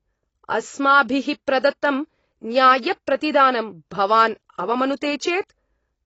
अस्माभिः प्रदत्तं न्याय्यप्रतिदानं भवान् अवमनुते चेत्